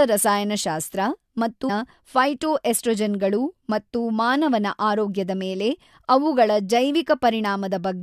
ರಸಾಯನಶಾಸ್ತ್ರ ಮತ್ತು ಫೈಟೊಎಸ್ಟ್ರೊಜೆನ್ ಗಳು ಮತ್ತು ಮಾನವನ ಆರೋಗ್ಯದ ಮೇಲೆ ಅವುಗಳ ಜೈವಿಕ ಪರಿಣಾಮದ